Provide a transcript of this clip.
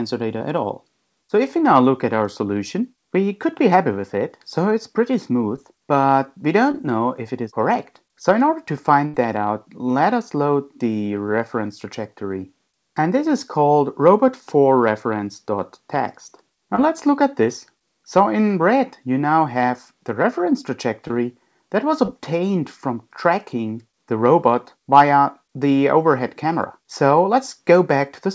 sensor data at all? So if we now look at our solution, we could be happy with it, so it's pretty smooth, but we don't know if it is correct. So in order to find that out, let us load the reference trajectory. And this is called robot 4 referencetxt Now let's look at this. So in red, you now have the reference trajectory that was obtained from tracking the robot via the overhead camera. So let's go back to the